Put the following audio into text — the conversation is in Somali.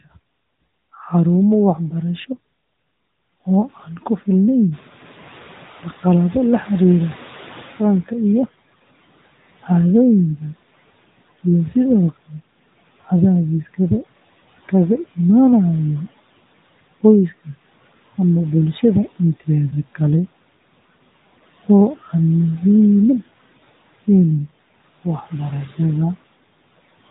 xarumo waxbarasho oo aan ku filnayn, carqalado la xiriira dhaqanka iyo caadooyinka, iyo sidoo kale cadaadis kaga imaanaya qoyska ama bulshada inteeda kale oo aan muhiimad siinin waxbarashada;